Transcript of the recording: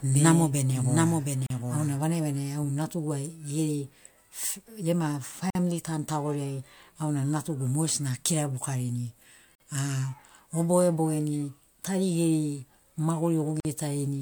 be namo bene gora. Auna vanagi vanagi au natugu geri gema famili tanu tagoriai auna natugu mogesina akira bukarini. A gobogebogeni tari geri maguri gugitarini